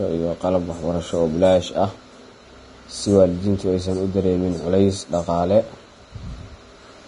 iyo qalab waxbarasho oo bilaash ah si waalidiintu aysan u dareemin culays dhaqaale,